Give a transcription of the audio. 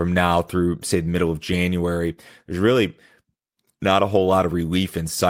from now through, say, the middle of January, there's really not a whole lot of relief in sight